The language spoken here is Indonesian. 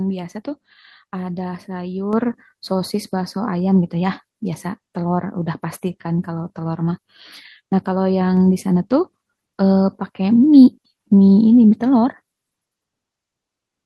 biasa tuh ada sayur, sosis, bakso, ayam gitu ya. Biasa telur udah pasti kan kalau telur mah. Nah, kalau yang di sana tuh eh, pakai mie, mie ini mie telur